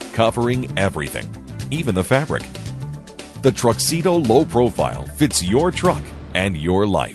covering everything, even the fabric. The Truxedo Low Profile fits your truck and your life.